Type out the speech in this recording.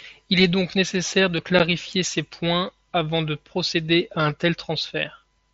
Il est donc nécessaire de clarifier ces points avant de procéder à un tel transfert.